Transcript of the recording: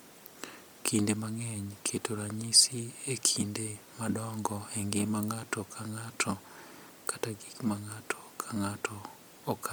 Kinde mang’eny, keto ranyisi e kinde madongo e ngima ng’ato ka ng’ato kata gik ma ng’ato ka ng’ato